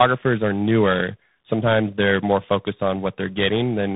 videographers are newer, sometimes they're more focused on what they're getting than